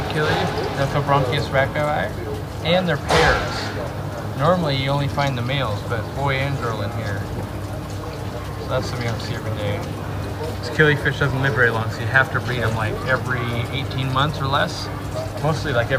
achille, the Nothobranchius rachovii, and their pairs. Normally you only find the males, but boy and girl in here. So that's something don't see every day. This killifish doesn't live very long, so you have to breed them like every 18 months or less. Mostly like